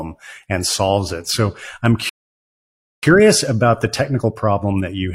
and solves it. So I'm curious about the technical problem that you